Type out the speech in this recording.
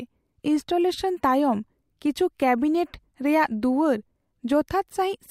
installation ᱛᱟᱭᱚᱢ ᱠᱤᱪᱷᱩ cabinet ᱨᱮᱭᱟᱜ ᱫᱩᱣᱟᱹᱨ ᱡᱚᱛᱷᱟᱛ ᱥᱟᱹᱦᱤᱡ